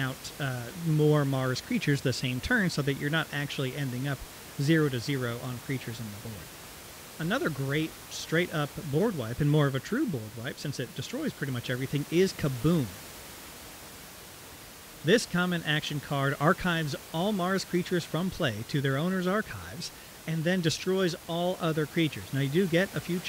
out uh, more Mars creatures the same turn so that you're not actually ending up 0 to 0 on creatures in the board another great straight up board wipe and more of a true board wipe since it destroys pretty much everything is Kaboom. This common action card archives all Mars creatures from play to their owner's archives and then destroys all other creatures. Now, you do get a few